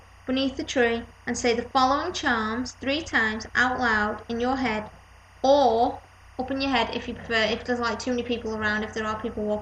beneath the tree and say the following charms three times out loud in your head or up in your head if you prefer, if there's like too many people around, if there are people walking